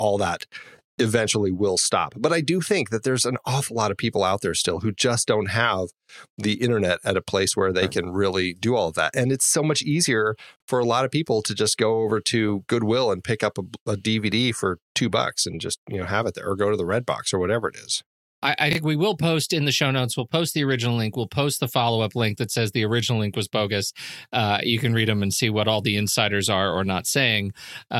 all that eventually will stop. But I do think that there's an awful lot of people out there still who just don't have the internet at a place where they can really do all of that. And it's so much easier for a lot of people to just go over to Goodwill and pick up a, a DVD for two bucks and just, you know, have it there or go to the Red Box or whatever it is. I, I think we will post in the show notes. We'll post the original link. We'll post the follow up link that says the original link was bogus. Uh, you can read them and see what all the insiders are or not saying.